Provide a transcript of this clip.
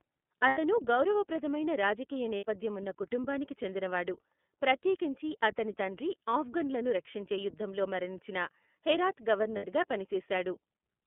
అతను గౌరవప్రదమైన రాజకీయ నేపథ్యం ఉన్న కుటుంబానికి చెందినవాడు, ప్రత్యేకించి అతని తండ్రి ఆఫ్ఘన్లను రక్షించే యుద్ధంలో మరణించిన హెరాత్ గవర్నర్గా పనిచేశాడు.